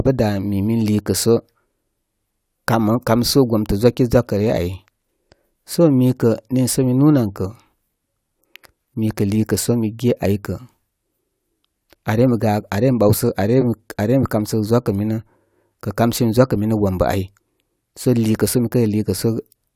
bə danə mimin liikə so ka maw kamsu gomtə zwaki zwakə ryə áy so mikə niisə mi nu an kə mikə lúsə mi ge áy kə kə kamsimi zwa kə minə wom bə áy. So liikə so mikə reliikə sə